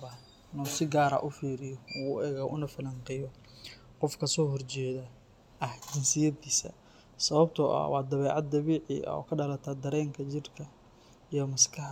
in uu si gaar ah u fiiriyo, u eego, una falanqeeyo qofka kasoo horjeeda ah jinsiyadiisa sababtoo ah waa dabeecad dabiici ah oo ka dhalata dareenka jidhka iyo maskaxda